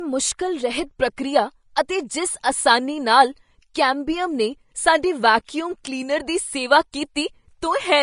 ਮੁਸ਼ਕਲ ਰਹਿਤ ਪ੍ਰਕਿਰਿਆ ਅਤੇ ਜਿਸ ਆਸਾਨੀ ਨਾਲ ਕੈਮਬੀਅਮ ਨੇ ਸਾਡੇ ਵੈਕੀਊਮ ਕਲੀਨਰ ਦੀ ਸੇਵਾ ਕੀਤੀ, ਤੋਂ